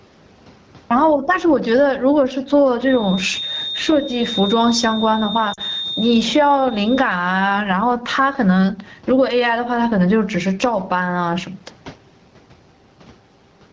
然后，但是我觉得，如果是做这种设设计服装相关的话，你需要灵感啊，然后它可能如果 AI 的话，它可能就只是照搬啊什么的。